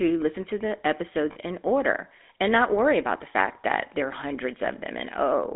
to listen to the episodes in order and not worry about the fact that there are hundreds of them and oh,